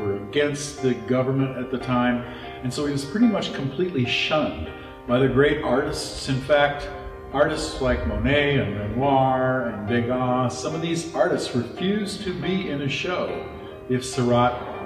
were against the government at the time. And so he was pretty much completely shunned by the great artists. In fact, artists like Monet and Renoir and Degas, some of these artists refused to be in a show if Seurat